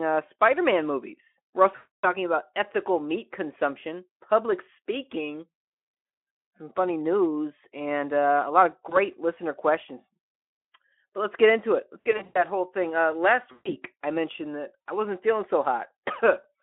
uh, Spider Man movies. We're also talking about ethical meat consumption, public speaking, some funny news, and uh, a lot of great listener questions. But let's get into it. Let's get into that whole thing. Uh, last week, I mentioned that I wasn't feeling so hot.